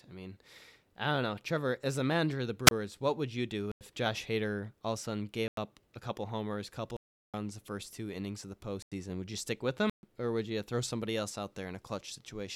I mean. I don't know, Trevor. As a manager of the Brewers, what would you do if Josh Hader all of a sudden gave up a couple homers, couple runs the first two innings of the postseason? Would you stick with him, or would you throw somebody else out there in a clutch situation?